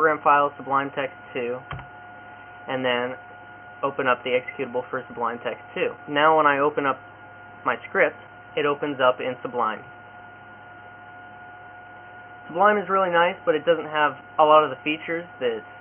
files, Sublime Text 2, and then open up the executable for Sublime Text 2. Now when I open up my script, it opens up in Sublime. Sublime is really nice, but it doesn't have a lot of the features that